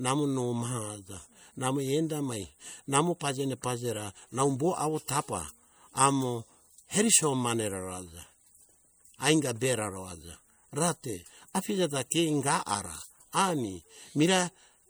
namo no maha aja namo enda emai namo pajene pajera nau boawo tapa amo eroro nanera aja, ainga bera ro aja rate afija take inai ara ami mirai